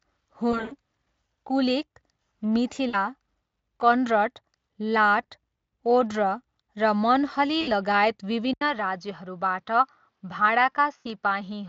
हुण, कुलिक, मिथिला, कन्रट, लाट, ओड्र र मनहलीलगायत विभिन्न राज्यहरूबाट भाडाका सिपाहीहरू